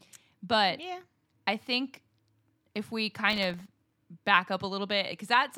But yeah, I think if we kind of back up a little bit because that's